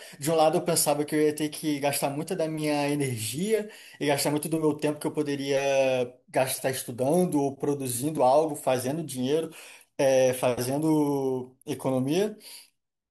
De um lado, eu pensava que eu ia ter que gastar muita da minha energia e gastar muito do meu tempo que eu poderia gastar estudando ou produzindo algo, fazendo dinheiro, é, fazendo economia.